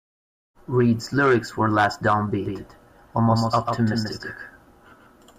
Reed's lyrics were less downbeat, almost optimistic.